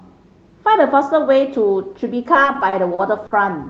find the fastest way to Tribeca by the Waterfront